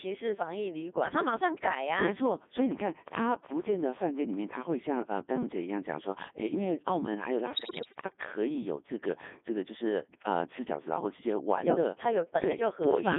歧视防疫旅馆，他马上改啊。没错，所以你看，他不见得饭店里面，他会像呃丹蓉姐一样讲说，哎，因为澳门还有拉斯维加斯，他可以有这个这个，就是呃吃饺子，然后直接玩乐，他有本来就合法，博弈